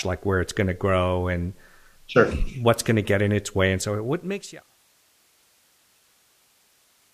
like where it's going to grow and sure. what's going to get in its way. And so, what makes you optimistic about digital therapeutics?